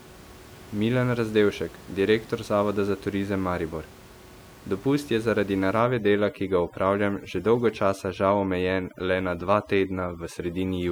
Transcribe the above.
Milan Razdevšek, direktor Zavoda za turizem Maribor: 'Dopust je zaradi narave dela, ki ga opravljam, že dolgo časa žal omejen le na dva tedna v sredini